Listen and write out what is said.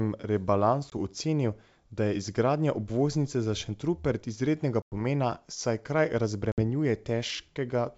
rebalansu ocenil, da je izgradnja obvoznice za Šentrupert izrednega pomena, saj kraj razbremenjuje težkega